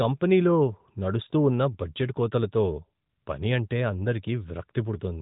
కంపెనీలో నడుస్తూ ఉన్న బడ్జెట్ కోతలతో పని అంటే అందరికీ విరక్తి పుడుతోంది.